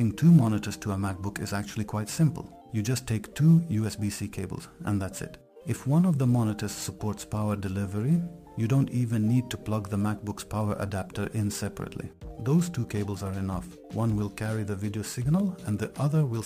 two monitors to a MacBook is actually quite simple. You just take two USB-C cables, and that's it. If one of the monitors supports power delivery, you don't even need to plug the MacBook's power adapter in separately. Those two cables are enough. One will carry the video signal and the other will